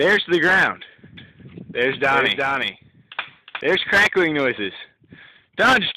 There's the ground. There's Donnie. There's crackling noises. Don, just